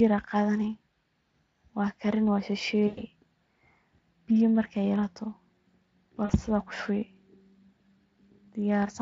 aa qadani waa karini waa shishiili, biya markay yarato bastada kushubi diyar